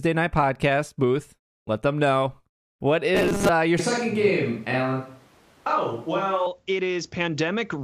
night podcast booth. Let them know. What is uh, your second game, Alan? Oh, well, it is Pandemic